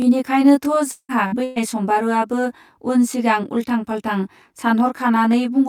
बिनिखायनोथ जोंहा बैनाय सम्बारूआबो उन सिंगा उल्थांफालथां सानहरखानानै